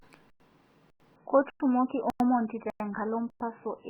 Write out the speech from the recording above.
Kotumoki Omondi tengalo mpaso eetwua